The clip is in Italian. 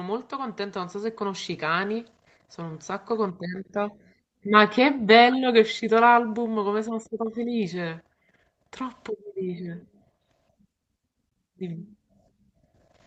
molto contenta, non so se conosci i cani, sono un sacco contenta. Ma che bello che è uscito l'album, come sono stata felice, troppo felice. Dimmi.